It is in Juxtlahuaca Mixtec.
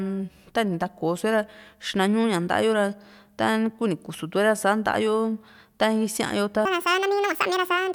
takusue ra xinanuya ta'ayo ra taa kuni kusuu tuo ra saa ta'ayo, taa isiaño tara sanami nuva sami ra sa'a